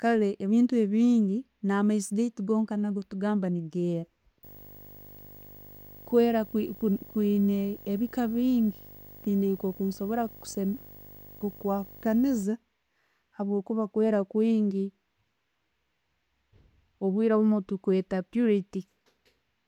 Kali ebintu ebindi, namaiso gaitu netugamba negera. Kwera kuyina ebiika bingi, teniina kusobora kwawukaniiza habwokuba kwera kwingi, obwiirebuuno tukweeta